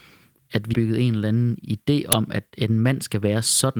at vi opbygget en eller anden idé om, at en mand skal være sådan